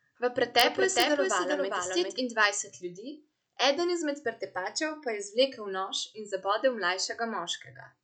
V pretepu je sodelovalo med deset in dvajset ljudi, eden izmed pretepačev pa je izvlekel nož in zabodel mlajšega moškega.